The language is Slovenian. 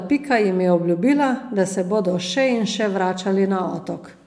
Pika jim je obljubila, da se bodo še in še vračali na otok.